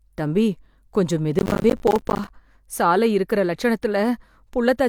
தம்பி, கொஞ்சம் மெதுவாவே போப்பா... சாலை இருக்கற லட்சணத்துல புள்ளத்தாச்சிப்